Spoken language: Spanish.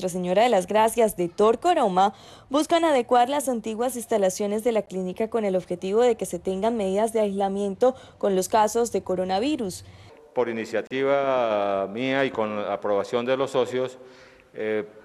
Señora de las Gracias de Torcoroma, buscan adecuar las antiguas instalaciones de la clínica con el objetivo de que se tengan medidas de aislamiento con los casos de coronavirus. Por iniciativa mía y con aprobación de los socios, le eh,